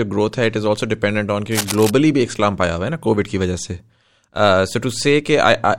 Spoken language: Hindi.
ग्रोथ है it is also dependent on कि ग्लोबली भी एक स्लम पाया हुआ है ना कोविड की वजह से सो टू से के आई